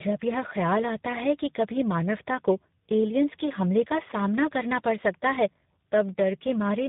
जब यह ख्याल आता है कि कभी मानवता को एलियंस के हमले का सामना करना पड़ सकता है तब डर के मारे